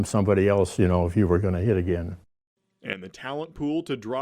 somebody else, you know, if you were going to hit again and the talent pool to draw